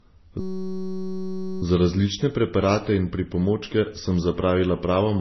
Za različne preparate in pripomočke sem zapravila pravo